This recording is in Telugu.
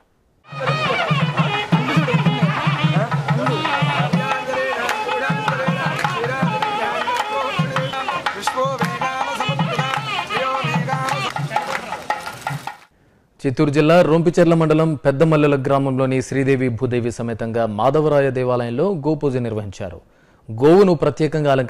చిత్తూరు జిల్లా రోంపిచెర్ల మండలం పెద్దమల్లెల గ్రామంలోని శ్రీదేవి భూదేవి సమేతంగా మాధవరాయ దేవాలయంలో గోపూజ నిర్వహించారు గోవును ప్రత్యేకంగా